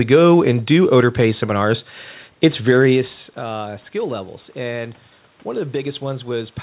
we go and do odor pay seminars, it's various uh, skill levels. And one of the biggest ones was